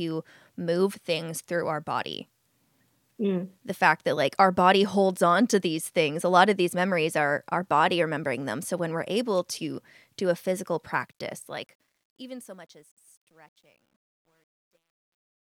to move things through our body Mm. The fact that like our body holds on to these things. A lot of these memories are our body remembering them. So when we're able to do a physical practice, like even so much as stretching or dancing